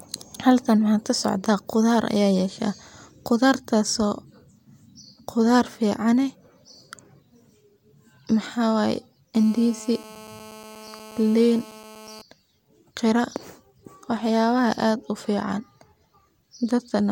kale waa muhiim in ganacsatada badarka ay yeeshaan aqoon ku saabsan baahida suuqyada dibadda taas oo ka caawin karta inay beegsadaan dalal gaar ah oo raadinaya noocyada badarka ee kenya kasoo saarto sida galleyda, sarreenka, iyo masagada intaas waxaa dheer ganacsiyadaas waa in ay helaan xiriir toos ah